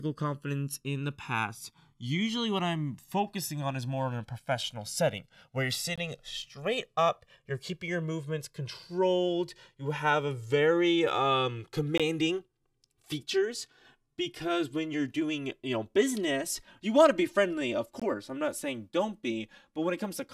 confidence in the past, usually what I'm focusing on is more in a professional setting where you're sitting straight up, you're keeping your movements controlled, you have a very um, commanding features because when you're doing you know business you want to be friendly of course i'm not saying don't be but when it comes to